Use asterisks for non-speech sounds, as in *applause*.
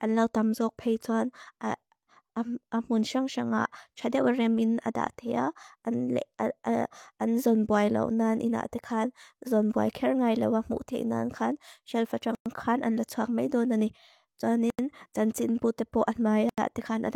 an lau tamzok pe ituan, *hesitation* a mbunshong shong a txadewarem min adatea, *hesitation* an zonbwai lau nan ina atikan, zonbwai ker ngai lau ang muktek nan kan, sel fachong kan an latoak maido nani. Tuan nin, tansin buda po atmai atikan